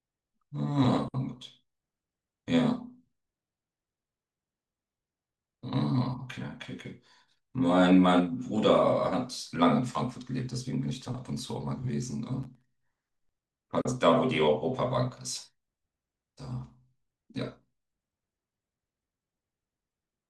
Ah, gut. Ja. Ah, okay, okay, okay. Mein, mein Bruder hat lange in Frankfurt gelebt, deswegen bin ich da ab und zu auch mal gewesen. ähm, Also da, wo die Europabank ist. Da, ja.